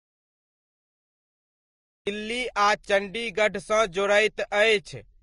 हवाइ दिल्ली आ चण्डीगढ़सँ जोड़ैत अछि।